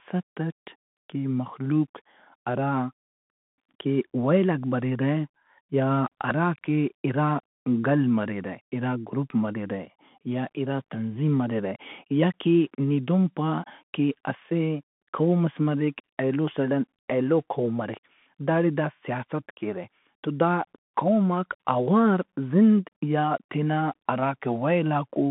اٹ کہ مخلوق ہراکہ ویلاک بریرہ یا ہراکہ اِرا گل مریرہ، اِراگروپ مریرہ یا اِرا تنظیم مریرہ۔ یا کہ نی دہن پا کہ اسہ قومس مریک ایلو سیڈ ان ایلو قوم مریک۔ داڑے دا سیاست کیرہ۔ تو دا قوماک اوار زند یا تینا ہراکہ ویلاک او،